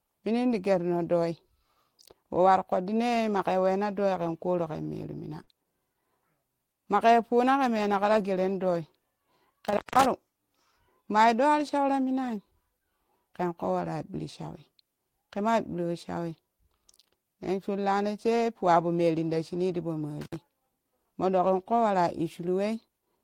Minin ti genro doi we war ƙodɗo ne maƙe wena doi ƙen koru ƙan meru mina make funa ƙe mena ƙo ra geren doi ƙera waru mai ɗoo arshai ta minaim ƙen koo wara ɓiir shawii ƙe maa ɓiro shawii ken shutlano shee fuwa foo merin ta shunii ti poo morii mo ɗokkin ƙoo wara iccirun wei